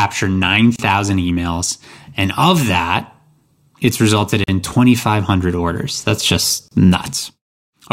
capture 9,000 emails. And of that, it's resulted in 2,500 orders. That's just nuts.